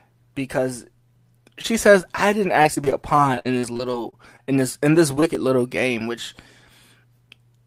Because she says I didn't actually be a pawn in this little in this in this wicked little game, which